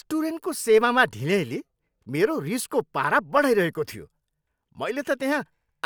रेस्टुरेन्टको सेवामा ढिल्याइँले मेरो रिसको पारा बढाइरहेको थियो। मैले त त्यहाँ